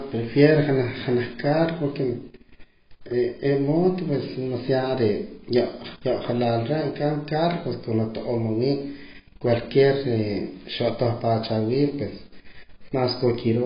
prefiero janaj janaj carro porque moto pues demasiado re' yojelaal reh en cambio carro pues ko na to'oom awiib' cualquier re' xoo atohpa cha awiib' pues más ko kiroo.